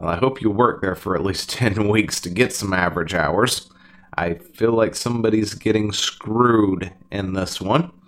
Well, I hope you work there for at least 10 weeks to get some average hours. I feel like somebody's getting screwed in this one.